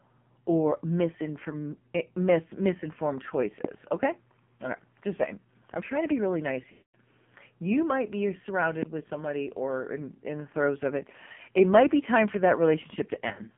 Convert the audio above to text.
or misinform eh, mis- misinformed choices. Okay, okay, just saying. I'm trying to be really nice You might be surrounded with somebody or in, in the throes of it. It might be time for that relationship to end.